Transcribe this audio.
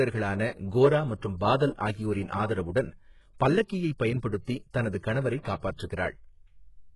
வீரர்களான கோரா மற்றும் பாதல் ஆகியோரின் ஆதரவுடன், பல்லக்கியைப் பயன்படுத்தி தனது கணவரை காப்பாற்றுகிறாள்.